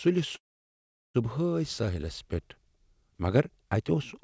سُلہِ صبحٲے سٲحِلس پٮ۪ٹھ، مگر اتہِ اوس